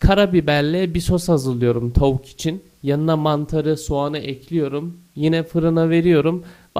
karabiberle bir sos hazırlıyorum tavuk için. Yanına mantarı, soğanı ekliyorum. Yine fırına veriyorum.